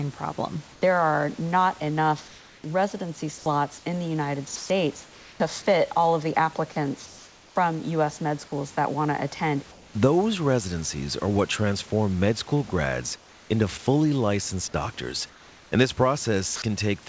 problem. There are not enough residency slots in the United States to fit all of the applicants from U.S. med schools that want to attend. Those residencies are what transform med school grads into fully licensed doctors. And this process can take